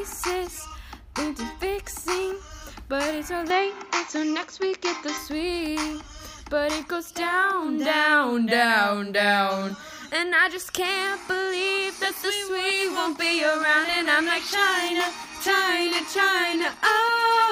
pieces, need to fixing. But it's all late until next week at the Sui. But it goes down, down, down, down. And I just can't believe that the Sui won't be around. And I'm like, China, China, China, oh,